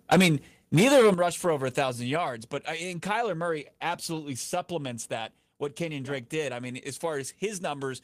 I mean, neither of them rushed for over 1,000 yards, but uh, and Kyler Murray absolutely supplements that what Kenyon Drake did. I mean, as far as his numbers,